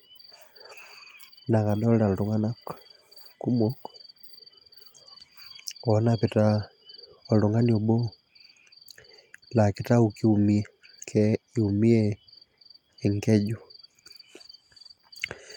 na kadolta ltunganak kumok onapita oltungani abo lakitau kiunie enkeju